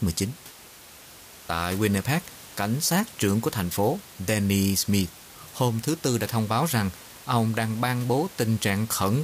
COVID-19. Tại Winnipeg, cảnh sát trưởng của thành phố Danny Smith hôm thứ Tư đã thông báo rằng ông đang ban bố tình trạng khẩn